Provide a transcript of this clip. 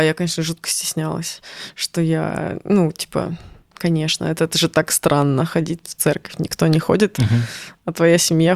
я, конечно, жутко стеснялась, что я, ну, типа, конечно, это, это же так странно ходить в церковь. Никто не ходит, угу. а твоя семья